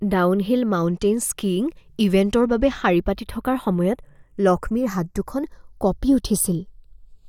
downhill mountain skiing ইভেণ্টৰ বাবে শাৰী পাতি থকাৰ সময়ত লক্ষ্মীৰ হাত দুখন কঁপি উঠিছিল